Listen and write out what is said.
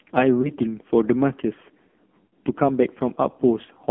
I am waiting for the Damarcus to come back from Outpost